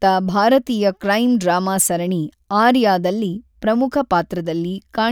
ಭಾರತೀಯ crime drama ಸರಣಿ 'ಆರ್ಯಾ'ದಲ್ಲಿ ಪ್ರಮುಖ ಪಾತ್ರದಲ್ಲಿ